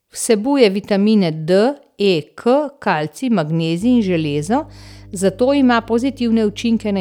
Vsebuje vitamine D, E, K, kalcij, magnezij in železo, zato ima pozitivne učinke na